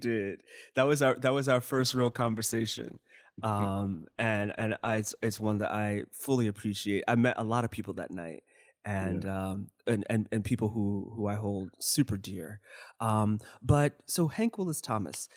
did. That was our that was our first real conversation. Mm-hmm. Um, and and I, it's, it's one that I fully appreciate. I met a lot of people that night, and yeah. um, and, and and people who who I hold super dear. Um, but so Hank Willis Thomas,